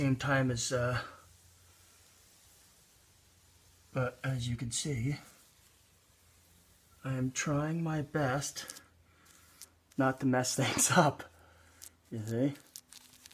same time as, uh, but as you can see, I am trying my best not to mess things up, you see?